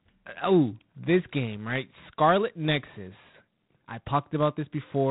oh, this game, right? Scarlet Nexus. I talked about this before.